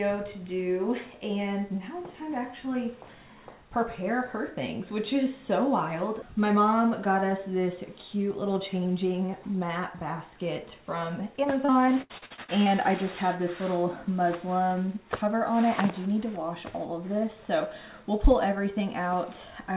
to do and now it's time to actually prepare her things, which is so wild. My mom got us this cute little changing mat basket from Amazon and I just have this little muslin cover on it. I do need to wash all of this, so we'll pull everything out. I